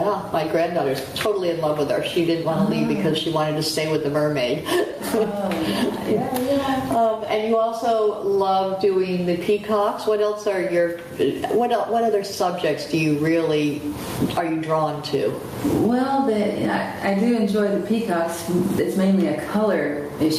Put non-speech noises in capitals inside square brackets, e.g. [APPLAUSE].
Yeah, my granddaughter's totally in love with her. She didn't want to oh. leave because she wanted to stay with the mermaid. oh, yeah, yeah. yeah. [LAUGHS] Um, and you also love doing the peacocks. What else are your what what other subjects do you really are you drawn to? Well, the, I, I, do enjoy the peacocks. It's mainly a color issue,